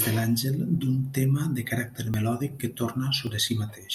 de l'àngel, d'un tema de caràcter melòdic que torna sobre si mateix.